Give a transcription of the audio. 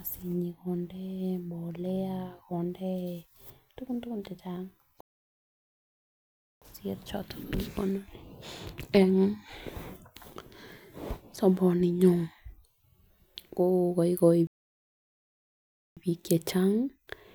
kasinyin konde mbolea konde tukun tukun chechang kosir chon kokonu en soboninyon ko koigoi bik chechangi